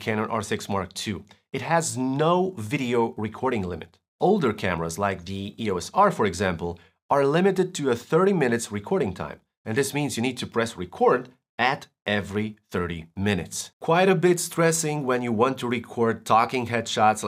Canon R6 Mark II. It has no video recording limit. Older cameras like the EOS R, for example, are limited to a 30 minutes recording time. And this means you need to press record at every 30 minutes. Quite a bit stressing when you want to record talking headshots